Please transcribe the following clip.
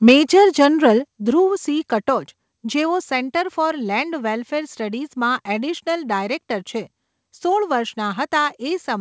major general Dhruv C Katoch, જેઓ centre for land welfare સ્ટડીઝમાં additional director છે, સોળ વર્ષના હતા એ